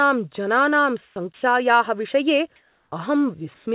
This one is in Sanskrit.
जनानां सङ्ख्यायाः विषये अहं विस्मितः